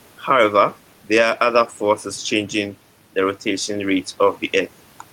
However, there are other forces changing the rotation rate of the Earth.